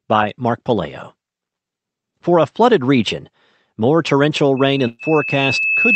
by Mark Puleo. For a flooded region, more torrential rain in the forecast could